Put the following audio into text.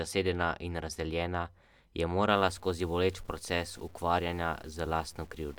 zasedena in razdeljena, je morala skozi boleč proces ukvarjanja z lastno krivdo.